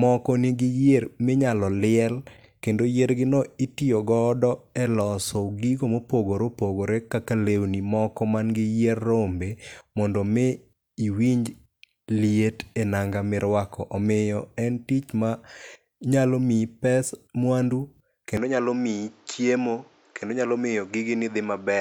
moko nigi yier minyalo liel to ilosogo gigo mopogore opogore kaka lewni gi moko man gi yie rombe mondo mi iwinj liet e nanga ma iruako omiyo en tich manyalo miyi mwandu kendo nyalo miyi chiemo to nyalo miyo gigeni dhi maber.